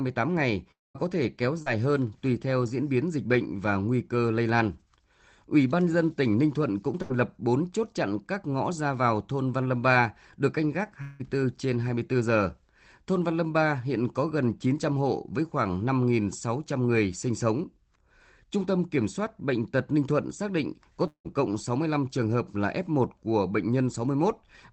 28 ngày có thể kéo dài hơn tùy theo diễn biến dịch bệnh và nguy cơ lây lan. Ủy ban dân tỉnh Ninh Thuận cũng thành lập 4 chốt chặn các ngõ ra vào thôn Văn Lâm 3 được canh gác 24 trên 24 giờ. Thôn Văn Lâm Ba hiện có gần 900 hộ với khoảng 5.600 người sinh sống. Trung tâm Kiểm soát Bệnh tật Ninh Thuận xác định có cộng 65 trường hợp là F1 của bệnh nhân 61,